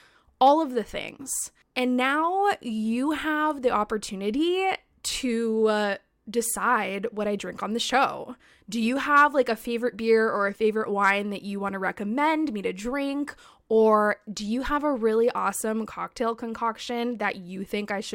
all of the things. And now you have the opportunity to uh, decide what I drink on the show. Do you have like a favorite beer or a favorite wine that you want to recommend me to drink? Or do you have a really awesome cocktail concoction that you think I should